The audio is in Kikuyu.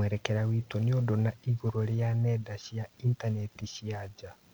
Mwerekera witũ nĩũndũ na igũrũ rĩa nenda cia intaneti cia nja